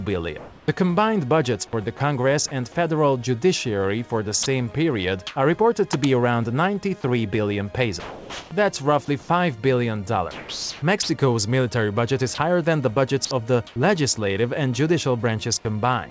billion. The combined budgets for the Congress and federal judiciary for the same period are reported to be around 93 billion pesos. That's roughly $5 billion. Mexico's military budget is higher than the budgets of the legislative and judicial branches combined.